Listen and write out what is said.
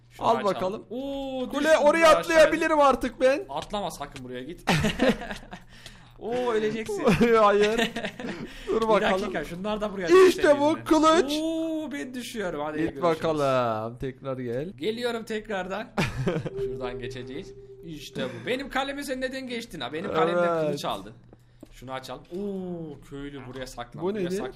Şunu Al açalım. bakalım. Oo, Kule oraya aşağıya. atlayabilirim artık ben. Atlama sakın buraya git. Oo öleceksin. Hayır. Dur bakalım. Bir dakika şunlar da buraya İşte bu yüzüne. kılıç. Oo ben düşüyorum. Hadi Git bakalım. Tekrar gel. Geliyorum tekrardan. Şuradan geçeceğiz. İşte bu. Benim kaleme sen neden geçtin ha? Benim kalemde evet. kılıç aldın. Şunu açalım. Oo köylü buraya saklan. Bu buraya nedir? saklan.